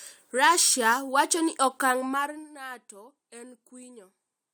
Russia wacho ni okang' no mar Nato en kwinyo